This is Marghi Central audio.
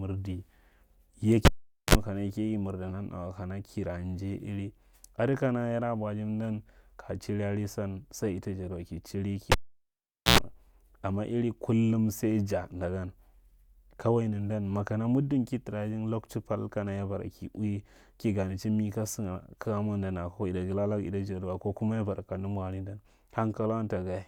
mirdi, yi yake nu kana yake ya mirdi nana wa, kana kira njai iri. Ada kana ada kana yada bwa ji mdan ka chiriri san, san ita jadiwa chiriki wa. Amma iri kullum sai ja nda gan kawai nandan maka mudu ki tara jin loktu pal kana ya bara ki ui ki ganechin me ka sanda, ka ga mwa ndan akwa ita galalak ita jadiwa ko kuma ya bara kamaa mwa ri ndan hankakwai ta ga